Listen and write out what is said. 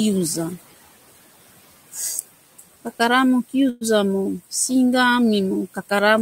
kiuja kakara mo kiuja mo singa ami mo kakara